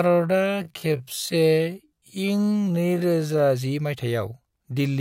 भारतआ खेबसे इं 2010 माइथायाव